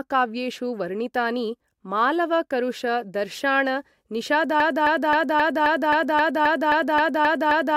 महाकाव्येषु वर्णितानि मालव करुष दशार्ण निषादादीनि